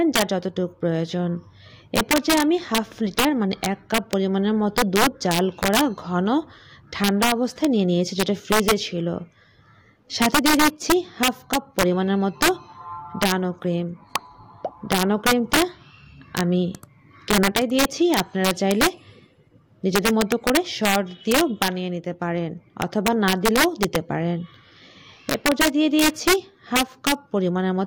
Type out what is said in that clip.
যার যতটুকু প্রয়োজন এ পর্যায়ে আমি হাফ লিটার মানে এক কাপ পরিমাণের মতো দুধ জাল করা ঘন ঠান্ডা অবস্থায় নিয়ে নিয়েছি যেটা ফ্রিজে ছিল সাথে দিয়ে দিচ্ছি হাফ কাপ পরিমাণের মতো ডানো ক্রিম ডানো ক্রিমটা আমি কেনাটাই দিয়েছি আপনারা চাইলে নিজেদের মতো করে শর্ট দিয়েও বানিয়ে নিতে পারেন অথবা না দিলেও দিতে পারেন এ পর্যায়ে দিয়ে দিয়েছি হাফ কাপ পরিমাণের